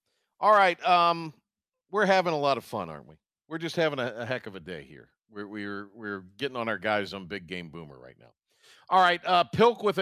All right. Um, we're having a lot of fun, aren't we? We're just having a, a heck of a day here. We're, we're, we're getting on our guys on Big Game Boomer right now. All right. Uh, Pilk with